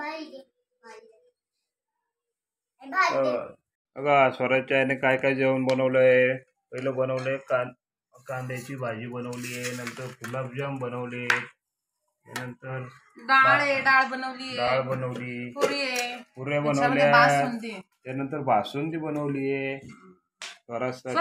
अगं स्वराजच्या याने काय काय जेवण बनवलंय पहिलं बनवलंय कांद कांद्याची भाजी बनवली आहे नंतर गुलाबजाम बनवले नंतर डाळ आहे डाळ बनवली डाळ बनवली पुरी बनवल्या त्यानंतर बासुंदी बनवली आहे स्वराजसाठी